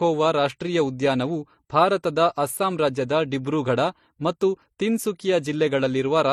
ಸೈಖೋವಾ ರಾಷ್ಟ್ರೀಯ ಉದ್ಯಾನವು ಭಾರತದ ಅಸ್ಸಾಂ ರಾಜ್ಯದ ಡಿಬ್ರೂಗಢ ಮತ್ತು ತಿನ್ಸುಕಿಯಾ ಜಿಲ್ಲೆಗಳಲ್ಲಿರುವ